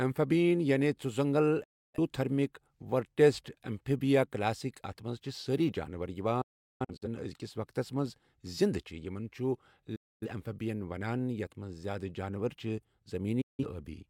Amphibian یعنے ژُ زنٛگل ایکٹوتھرمِک ورٹبیٹ امفِیبیا کلاسٕکۍ اتھ منٛز چھِ سأری جانور یوان یمہ زنَ أزیکسِ وقتس مَنٛز زندہ چھ، یمن چھ ایمفِبیین ونان یتھ منٛز زیٛادٕ جانور چھ زمینی تہٕ آبی.